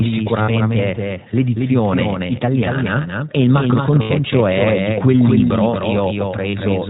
trovi sicuramente l'edizione italiana e il macro concetto è di quel libro, io ho preso